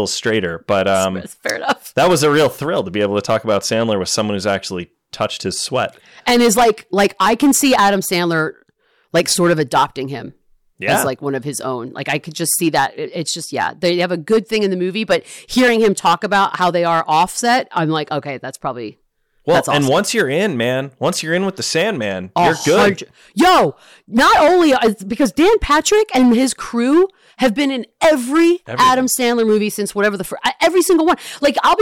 little straighter, but um, fair enough. That was a real thrill to be able to talk about Sandler with someone who's actually touched his sweat and is like, like I can see Adam Sandler, like sort of adopting him yeah. as like one of his own. Like I could just see that. it's just yeah, they have a good thing in the movie, but hearing him talk about how they are offset, I'm like, okay, that's probably well. awesome. And once you're in, man, once you're in with the Sandman, you're good. Yo, not only because Dan Patrick and his crew have been in every Everything. Adam Sandler movie since whatever the first, every single one. Like I'll be